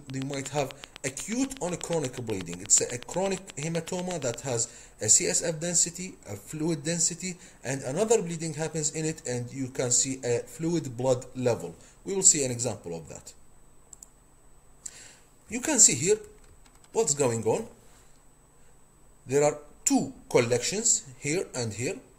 you might have acute on chronic bleeding. It's a, a, chronic hematoma that has a CSF density, a fluid density, and another bleeding happens in it, and you can see a fluid blood level. We will see an example of that. You can see here what's going on. There are two collections here and here,